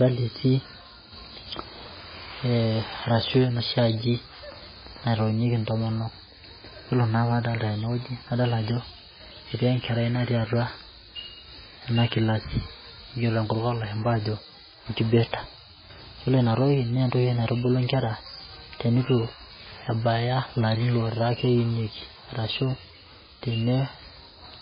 etii arashu enoshi aji naitoinyieki ntomonok yolo maa nadolita tenewueji adolta ajo etii enkerai natii atua enagilasi ejo lashumba ajo incubator iyolo inatoki na entoki naitubulu nkera tenituebaya larin loitulunyek arashu